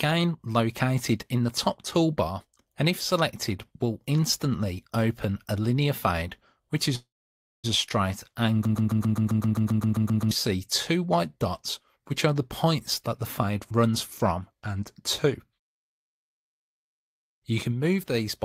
again located in the top toolbar and if selected will instantly open a linear fade which is a straight angle. see two white dots which are the points that the fade runs from and to. You can move these by